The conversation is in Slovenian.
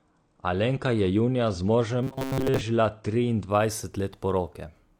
Alenka je junija z možem obeležila triindvajset let poroke.